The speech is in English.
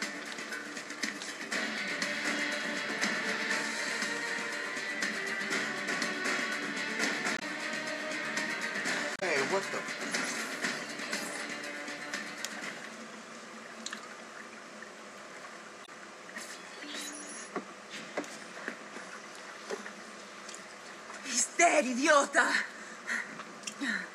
what the? He's dead, idiota!